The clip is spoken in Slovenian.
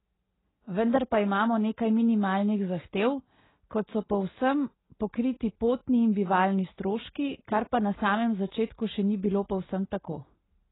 Vendar pa imamo nekaj minimalnih zahtev, kot so povsem pokriti potni in bivalni stroški, kar pa na samem začetku še ni bilo povsem tako!